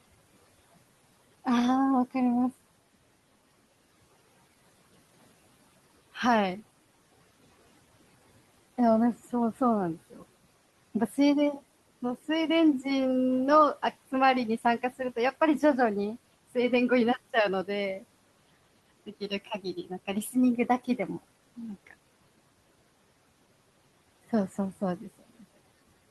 ああ、わかります。はい。でもなそう、そうなんですよ。やっぱスウェーデン、そう、スウェーデン人の集まりに参加すると、やっぱり徐々にスウェーデン語になっちゃうので、できる限り、なんかリスニングだけでも、なんか、そうそうそうです、そうです。